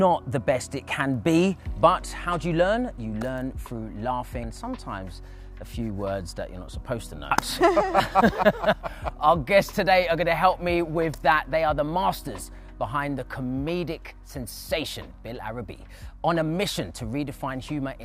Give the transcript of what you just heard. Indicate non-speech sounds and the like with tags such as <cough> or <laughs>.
not the best it can be, but how do you learn? You learn through laughing and sometimes a few words that you're not supposed to know. But <laughs> our guests today are gonna help me with that. They are the masters behind the comedic sensation, Bil3arabi, on a mission to redefine humor